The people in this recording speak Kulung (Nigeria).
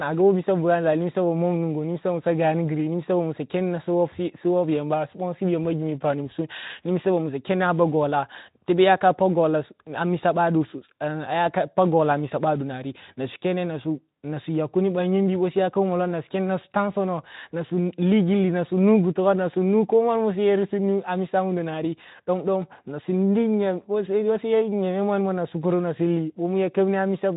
agabo misa buga nȝali misa ba mum nungo, m misa ba mur suya gani giri, ni isa ba u swa keni na su wob yamba, su bonsibi yamba gimu ehpag ni bisum ni misa ba mu suya kenni a bagogla tebe ya ka ba pag goggla a misa ъadona ri, na su kene na su yag kuni ъa yinbi, ъo suyakam wo mallong nasu kenen nasu tahnsono, na su ligilli, nsu nu goto bo na su nu ko man musu yeri a misa mudo nari dom dom na su linyeme boh su yer nyemeh mau mana su kuro na suli, bo muya kyebni misa